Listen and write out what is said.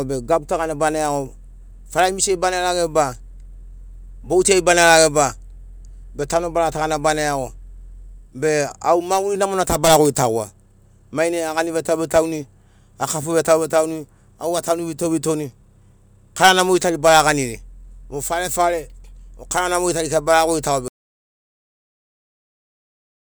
be gabuta ḡana bana iaḡo, faraimisiai bana raḡe ba? Boutiai bana rage ba? Be tanobara ta ḡana bana iaḡo be au maḡuri namona ta bara ḡoitaḡoa. Mainai again vetauvetauni akafu vetauvetauni au atanu vitovitoni. Kara namori tari bara ḡaniri o farefare o kara namori tari kika bara ḡoitaḡo be roroḡoto